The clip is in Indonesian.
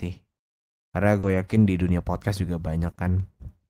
sih karena gue yakin di dunia podcast juga banyak kan